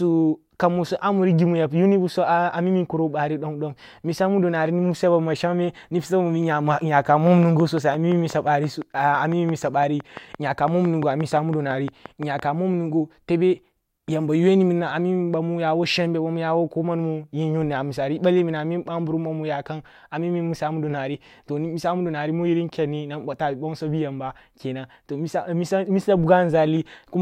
su kammusu a muri gimmu ya yunni bisum a mimi kuro bari dom dom misa mudonarl ni misa ba ma shangmeh ni misa ba nyaka mumnungo so sai a mimi misa bari a mimi misa bari nyaka mum nungo amisa mudonan nyaka mum nungo tebe yamba yuwe ni minam a mimi ъamu yawo shenbe, ъamu yawo ko man ebale minam a mi bamburum ъamu yakam a mimi misa mudo narl toh ni misa mudo mu yirin kenni nan ntah bi bongso bi yamba toh misa misa buga nȝali kuma